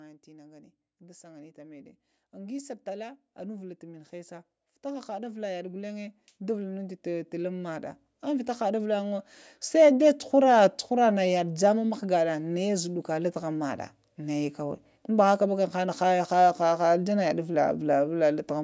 mayən təna ŋganə, go da sagita məɗe, əngəsaba tala avala tu minə hasha vita hahaɗe avala yaɗa ghulŋyə ɗa vutuŋto ta luŋ maɗa amvita haɗuwo ɗa əvaliŋwo, saidai cuhure jama mghga zudala nəɗe zuduba ləy dhumbaɗa maɗa ambahaka-bakam ha haha aljana əvala litahanba